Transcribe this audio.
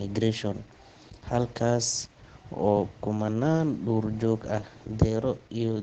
Migration, halkaas oo kumanaan lo’ duurjoog ah, deero iyo